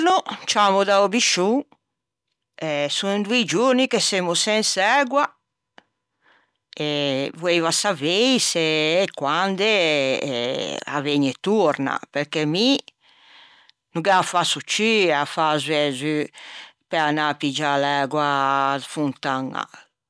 ciammo da-o Biscion e son doî giorni che semmo sens'ægua, voeiva savei se e quande a vëgne torna perché mi no gh'â fasso ciù à fâ sciù e zu pe anâ à piggiâ l'ægua a-a fontaña,